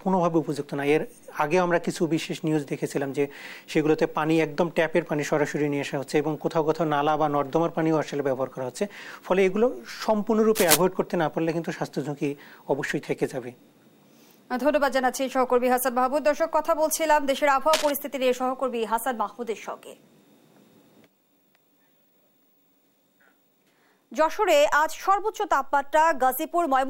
কোনোভাবে উপযুক্ত না এর আগে আমরা কিছু বিশেষ নিউজ দেখেছিলাম যে সেগুলোতে পানি একদম ট্যাপের পানি সরাসরি নিয়ে আসা হচ্ছে এবং কোথাও কোথাও নালা বা নর্দমার পানিও আসলে ব্যবহার করা হচ্ছে ফলে এগুলো সম্পূর্ণরূপে অ্যাভয়েড করতে না পারলে কিন্তু স্বাস্থ্য ঝুঁকি অবশ্যই থেকে যাবে ধন্যবাদ জানাচ্ছি সহকর্মী হাসান মাহমুদ দর্শক কথা বলছিলাম দেশের আবহাওয়া পরিস্থিতি নিয়ে সহকর্মী হাসান মাহমুদের সঙ্গে যশোরে আজ সর্বোচ্চ তাপমাত্রা গাজীপুর